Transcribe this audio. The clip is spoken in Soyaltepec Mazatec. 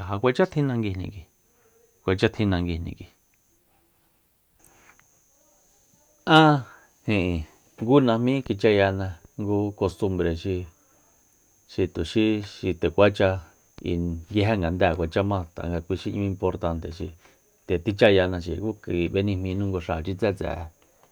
ja kuacha tjin nanguijni k'ui- kuacha tjin nanguijni k'ui aá ngu najmí kichayana ngu kostumbre xi- xi tuxi xi nde kuacha k'ui nguije ngande kuacha ma tanga kui xi n'ñu inportante xi'i nde tichaya ku k'ui bénijmijnu nguxachi tse'e-